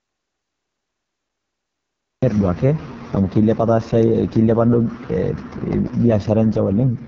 Nimiir duake amu keileepa siai keileepa doo biashara enchee oleng